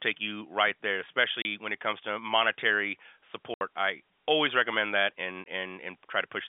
take you right there, especially when it comes to monetary support. I always recommend that and and and try to push